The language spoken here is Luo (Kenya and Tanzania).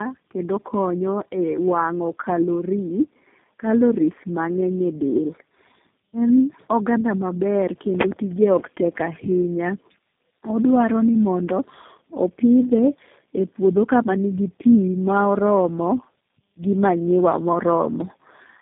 kendo konyo e wang'o kalori calories mang'eny e del .En oganda maber kendo tije ok tek ahinya. Odwaro ni mondo opidhe e puodho kama nigi pi ma oromo, gi manyiwa moromo.